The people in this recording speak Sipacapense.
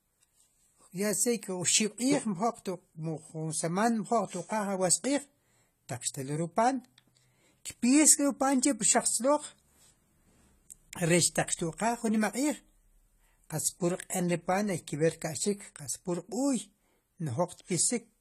ya sey ke oxib'q'iij mjo'q xto'qajaq, mu ju samaan mjo'q oxto'qaaj owoosq'iij, taq xtluul re wu paan, kpiis re wu paan chi' pu rxaq tz'looj, rech ataq xtu'qaaj, wu nimaq'iij, qatz pue q'en ri paan hayque ver xka'ixik, qatz pur qu'y, no'j jroq xtpisik,